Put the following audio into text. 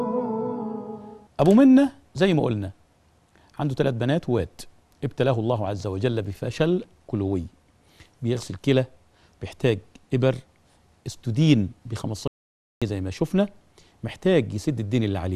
أبو منة زي ما قلنا عنده ثلاث بنات وواد ابتلاه الله عز وجل بفشل كلوي بيغسل كلى بيحتاج إبر استدين ب 15000 زي ما شفنا محتاج يسد الدين اللي عليه